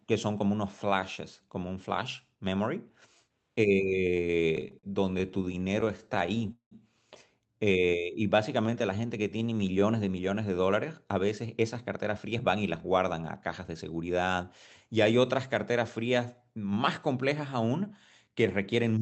que son como unos flashes, como un flash memory, eh, donde tu dinero está ahí. Eh, y básicamente la gente que tiene millones de millones de dólares, a veces esas carteras frías van y las guardan a cajas de seguridad. Y hay otras carteras frías más complejas aún que requieren